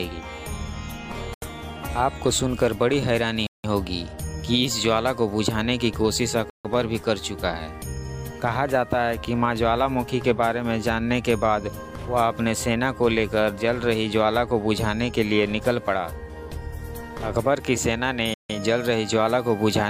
रहेगी आपको सुनकर बड़ी हैरानी होगी कि इस ज्वाला को बुझाने की कोशिश अकबर भी कर चुका है कहा जाता है कि माँ ज्वालामुखी के बारे में जानने के बाद वह अपने सेना को लेकर जल रही ज्वाला को बुझाने के लिए निकल पड़ा अकबर की सेना ने जल रही ज्वाला को बुझाने